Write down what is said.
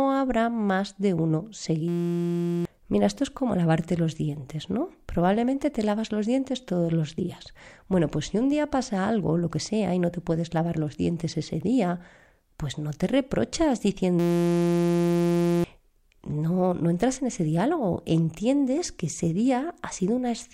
habrá más de uno seguido. Mira, esto es como lavarte los dientes, ¿no? Probablemente te lavas los dientes todos los días. Bueno, pues si un día pasa algo, lo que sea, y no te puedes lavar los dientes ese día, pues no te reprochas diciendo, No, no entras en ese diálogo. Entiendes que ese día ha sido una